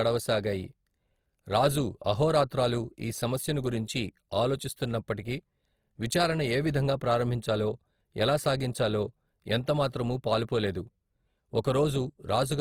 గడవసాగాయి రాజు అహోరాత్రాలు ఈ సమస్యను గురించి ఆలోచిస్తున్నప్పటికి విచారణ ఏవిధంగా ప్రారంభించాలో ఎలా సాగించాలో ఎంత మాత్రమూ పాలుపోలేదు ఒక రోజు రాజుగారు